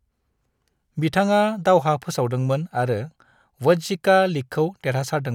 बिथाङा दावहा फोसावदोंमोन आरो वज्जिका लीगखौ देरहासारदोंमोन।